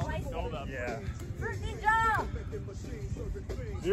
up. Yeah. First You?